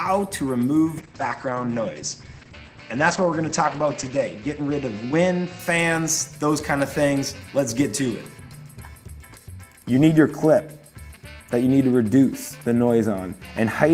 how to remove background noise. And that's what we're gonna talk about today, getting rid of wind, fans, those kind of things. Let's get to it. You need your clip that you need to reduce the noise on. And Heidi,